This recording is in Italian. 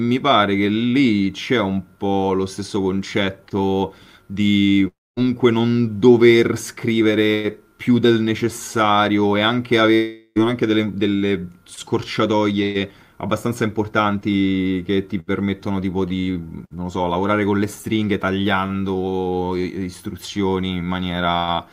mi pare che lì c'è un po' lo stesso concetto di comunque non dover scrivere più del necessario e anche avere, sono anche delle, delle scorciatoie abbastanza importanti che ti permettono tipo di, non lo so, lavorare con le stringhe tagliando i- istruzioni in maniera